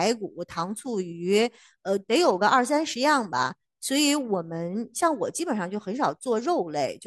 骨、糖醋鱼，呃得有个二三十样吧。所以我们像我基本上就很少做肉类，就